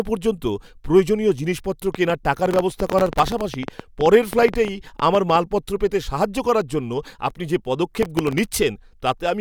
পর্যন্ত প্রয়োজনীয় জিনিসপত্র কেনার টাকার ব্যবস্থা করার পাশাপাশি পরের ফ্লাইটেই আমার মালপত্র পেতে সাহায্য করার জন্য আপনি যে পদক্ষেপগুলো নিচ্ছেন তাতে আমি